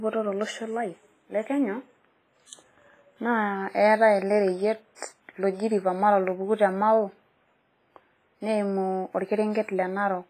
dupoto tolosho Lai lekenya naa eetae ele reyiet oji rfa Mara opuku te Mao neimu olkerenket leNarok